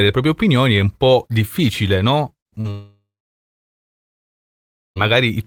le proprie opinioni è un po' difficile, no? Un magari i